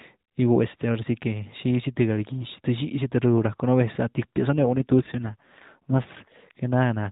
gygwyw ahora si que xi zy th galgyx th xízy th rú racku nu vez tipias zunew tusiuna, mas que nada ná